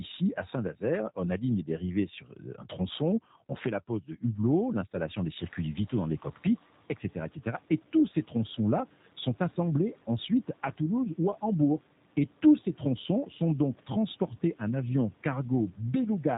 Ici, à Saint-Nazaire, on aligne des rivets sur euh, un tronçon, on fait la pose de Hublot, l'installation des circuits vitaux dans les cockpits, etc. etc. Et tous ces tronçons-là sont assemblés ensuite à Toulouse ou à Hambourg. Et tous ces tronçons sont donc transportés en avion cargo Beluga